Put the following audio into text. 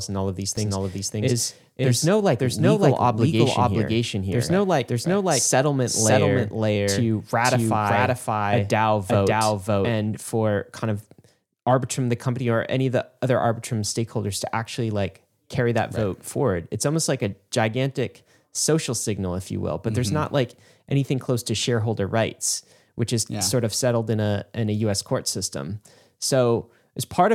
and all of these things. Is there's no like legal obligation here. There's right. no like settlement layer to ratify a DAO vote and for kind of Arbitrum, the company, or any of the other Arbitrum stakeholders to actually like carry that vote right. forward. It's almost like a gigantic social signal, if you will. But mm-hmm. there's not like anything close to shareholder rights, which is yeah. sort of settled in a in a U.S. court system. So as part